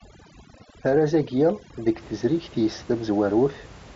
Arraz-agi, deg tezrigt-is tamezwarut,